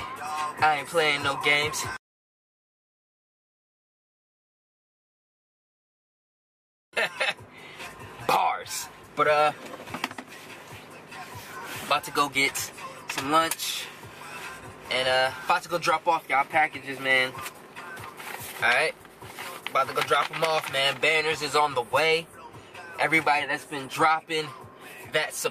I ain't playing no games. Bars. But, uh, about to go get some lunch. And, uh, about to go drop off y'all packages, man. Alright? About to go drop them off, man. Banners is on the way. Everybody that's been dropping that